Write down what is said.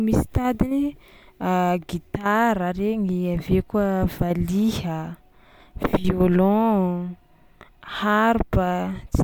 misy tadiny: gitara regny, avy eo koa valiha, violon, harpe, tsy